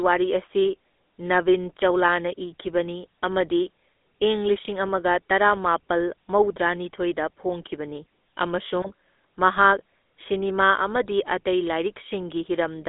ꯋꯥꯔꯤ ꯑꯁꯤ ꯅꯕꯤꯟ ꯆꯧꯂꯥꯅ ꯏꯈꯤꯕꯅꯤ ꯑꯃꯗꯤ ꯏꯪ ꯂꯤꯁꯤꯡ ꯑꯃꯒ ꯇꯔꯥꯃꯥꯄꯜ ꯃꯧꯗ꯭ꯔꯥꯅꯤꯊꯣꯢꯗ ꯐꯣꯡꯈꯤꯕꯅꯤ ꯑꯃꯁꯨꯡ ꯃꯍꯥꯛ ꯁꯤꯅꯦꯃꯥ ꯑꯃꯗꯤ ꯑꯇꯩ ꯂꯥꯏꯔꯤꯛꯁꯤꯡꯒꯤ ꯍꯤꯔꯝꯗ